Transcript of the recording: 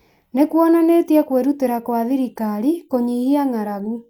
nĩ kuonanĩtie kwĩrutĩra kwa thirikari kũnyihia ng'aragu